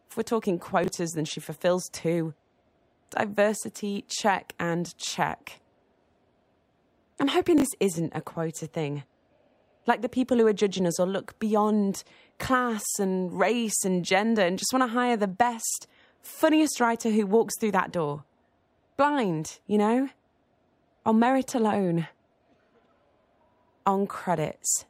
if we're talking quotas, then she fulfills two. Diversity, check and check. I'm hoping this isn't a quota thing. Like the people who are judging us will look beyond class and race and gender and just want to hire the best funniest writer who walks through that door. Blind, you know? On merit alone. On credits.